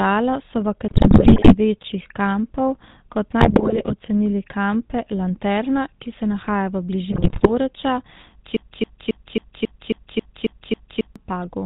portala so v kategoriji večjih kampov kot najbolje ocenili kampe Lanterna, ki se nahaja v bližini Poreča, na Pagu.